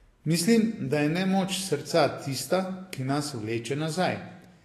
Mislim, da je nemoč srca tista, ki nas vleče nazaj.